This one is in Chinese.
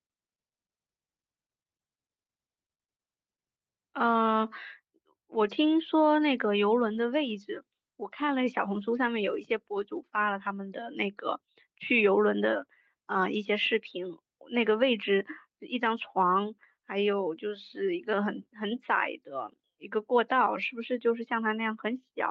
呃，我听说那个游轮的位置，我看了小红书上面有一些博主发了他们的那个去游轮的啊一些视频，那个位置一张床，还有就是一个很很窄的一个过道，是不是就是像它那样很小